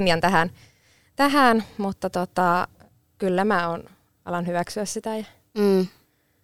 linjan tähän, tähän mutta tota, kyllä mä oon alan hyväksyä sitä. Ja... Mm.